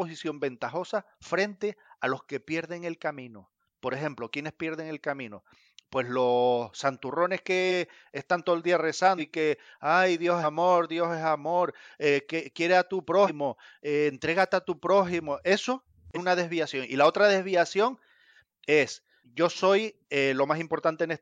posición ventajosa frente a los que pierden el camino. Por ejemplo, ¿quiénes pierden el camino? pues los santurrones que están todo el día rezando y que, ay, Dios amor, Dios es amor, eh, que quiere a tu prójimo, eh, entrégate a tu prójimo, eso una desviación. Y la otra desviación es, yo soy eh, lo más importante en